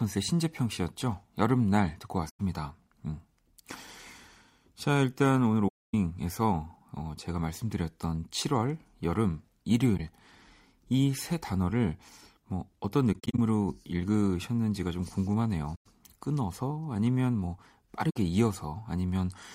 신재평 씨였죠. 여름날 듣고 왔습니다. 음. 자 일단 오늘 오프닝에서 어, 제가 말씀드렸던 7월 여름 일요일 이 세 단어를 뭐 어떤 느낌으로 읽으셨는지가 좀 궁금하네요. 끊어서 아니면 뭐 빠르게 이어서 아니면